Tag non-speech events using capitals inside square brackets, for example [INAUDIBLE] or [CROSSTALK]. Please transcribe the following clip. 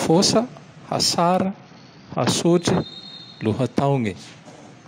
Hafôsa, [NOISE] hasara, [NOISE] hasotry, [NOISE] lohataogne. [NOISE]